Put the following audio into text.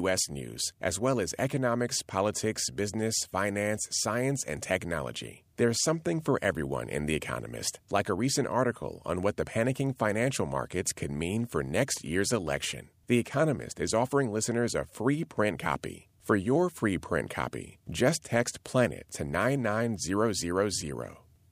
U.S. news, as well as economics, politics, business, finance, science, and technology. There's something for everyone in The Economist, like a recent article on what the panicking financial markets could mean for next year's election. The Economist is offering listeners a free print copy. For your free print copy, just text PLANET to 99000